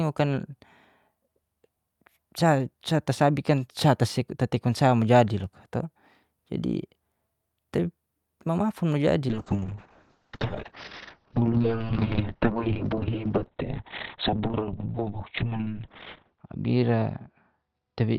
niwakan sa tasabikan sa tatekun sa mo jadi loka to. Jadi, ma'mafun mojadi lokamo. bolu yang tawai hebo hebate saburo bobobak cuman bira